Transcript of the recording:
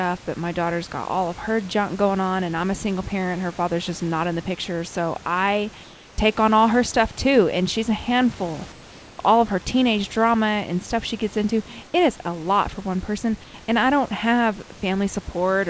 stuff, but my daughter's got all of her junk going on, and I'm a single parent. Her father's just not in the picture. So I take on all her stuff too. And she's a handful. All of her teenage drama and stuff she gets into, it is a lot for one person. And I don't have family support